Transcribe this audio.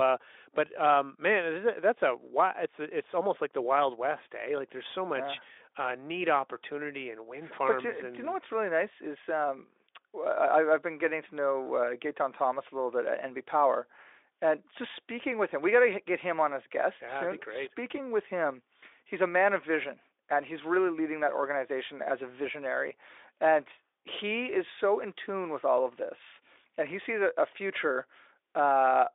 uh, but um, man, that's a it's a, it's almost like the Wild West, eh? Like there's so much yeah. uh, neat opportunity and wind farms. But do, and, do you know what's really nice is um, I, have been getting to know uh, Gaetan Thomas a little bit at NB Power. And just speaking with him, we got to get him on as guest yeah, soon. Speaking with him, he's a man of vision and he's really leading that organization as a visionary. And he is so in tune with all of this, and he sees a, a future uh,